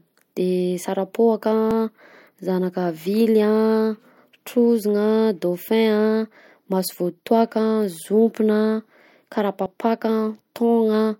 de sarapoaka a, zanaka vily a, trozona a, dauphin a, masovoantoaka a, zopona, karapapaka, thon-gna a,